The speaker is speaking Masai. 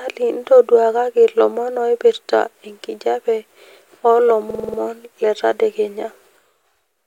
ntoduakaki lomon oiprta enkijape olomon letadekenya